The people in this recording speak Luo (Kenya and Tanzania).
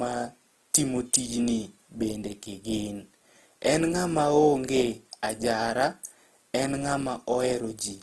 timo tijni bende kigin. En ng'ama onge ajara, en ng'ama ohero jii